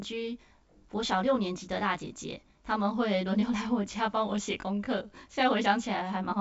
居国小六年级的大姐姐，他们会轮流来我家帮我写功课。现在回想起来还蛮